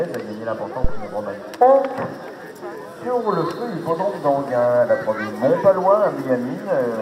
a gagné l'important prix Romain pour le prix du faut d'Anguin, la première Montpalois à Miami, euh,